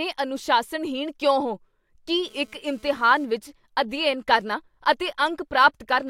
ਅਨੁਸ਼ਾਸਨਹੀਣ ਕਿਉਂ ਹੋ? ਕੀ ਇੱਕ ਇਮਤਿਹਾਨ ਵਿੱਚ ਅਧਿਐਨ ਕਰਨਾ ਅਤੇ ਅੰਕ ਪ੍ਰਾਪਤ ਕਰਨਾ